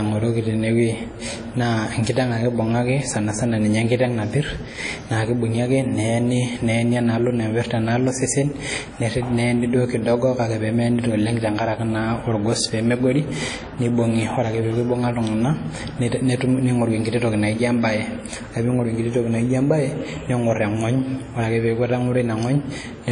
etang'oroki tene wueji naa enkiteng' ake ibung'aki sanasana ninye enkiteng napirr naa kibung'i ake neeni, Neeni enaalo naipirrta enaalo osesen nerri neeni duo kidogo kake pemeeni duo oleng' tenkaraki naa orgos pemegori nibung'i ore ake peeku ibung'a iltung'anak netumi ning'oru enkiti toki naijo embaye ore ping'oru enkiti toki naijo embaye neng'orr eng'ony ore ake peeku etang'oro ina ng'ony